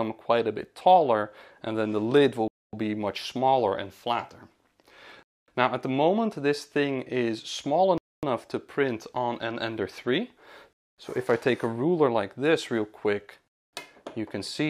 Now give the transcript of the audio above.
quite a bit taller and then the lid will be much smaller and flatter. Now at the moment this thing is small enough to print on an Ender 3. So if I take a ruler like this real quick you can see